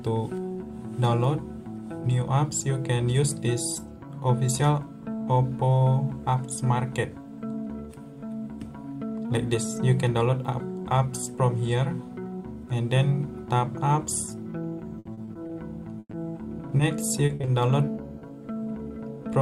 to download new apps, you can use this official Oppo Apps Market. Like this, you can download apps from here and then tap apps. Next, you can download